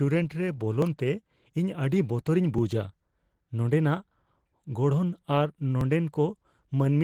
Restaurant ᱨᱮ ᱵᱚᱞᱚᱱᱛᱮ ᱤᱧ ᱟᱹᱰᱤ ᱵᱚᱛᱚᱨᱤᱧ ᱵᱩᱡᱷᱼᱟ ᱾ ᱱᱚᱸᱰᱮᱱᱟᱜ ᱜᱚᱲᱦᱚᱱ ᱟᱨ ᱱᱚᱸᱰᱮᱱ ᱠᱚ ᱢᱟᱹᱱᱢᱤ